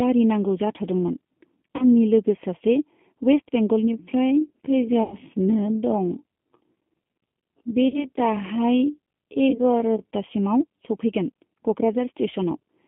गारि नांगौ जाथ'दोंमोन। आंनि लोगो सासे वेस्ट बेंगेलनिफ्राय फैगासिनो दं। बे दाहाय एगारतासिमाव स'फैगोन कक्राझार स्टेसनाव।